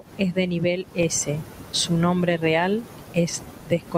es de nivel S. Su nombre real es